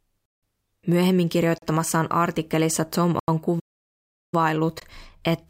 Myöhemmin kirjoittamassaan artikkelissa Tom on kuvaillut, että